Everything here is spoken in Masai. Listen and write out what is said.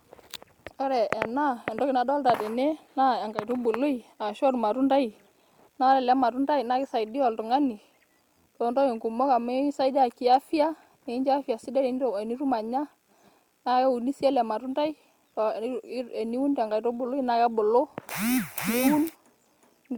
Ore ena ,entoki nadolta tene naa enkaitubului ashu ormatundai, naa ore ele matundai naa kisaidia oltungani too ntokitin kumok amu kisaidia kiafya ekincho afya sidai wo enitum anya . naa keuni sii ele matundai .teniun te nkaitubului naa kebulu ,niun